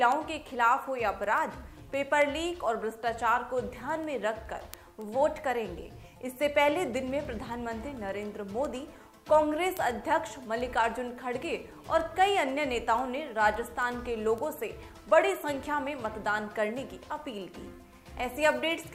महिलाओं के खिलाफ हुए अपराध पेपर लीक और भ्रष्टाचार को ध्यान में रखकर वोट करेंगे इससे पहले दिन में प्रधानमंत्री नरेंद्र मोदी कांग्रेस अध्यक्ष मल्लिकार्जुन खड़गे और कई अन्य नेताओं ने राजस्थान के लोगों से बड़ी संख्या में मतदान करने की अपील की ऐसी अपडेट्स